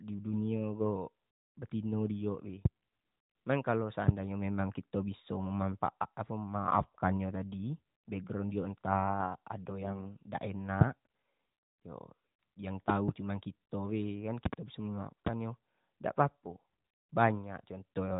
di dunio ko betino diok be, emang tapi kalau biso kito memaafkan diok tadi background diok ntah apo diok dak enak yang tau cuma kito bae dak apo-apo banyak contoh nyo